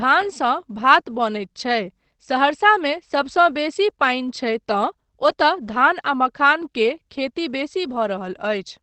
धानसँ भात बनैत छै, सहरसामे सबसँ बेसी पानि छै तँ ओतय धान आ मखान के खेती बेसी भऽ रहल अछि।